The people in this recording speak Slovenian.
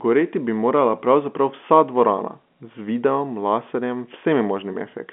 Goreti bi morala pravzaprav vsa dvorana, z videom, laserjem, vsemi možnimi efekti.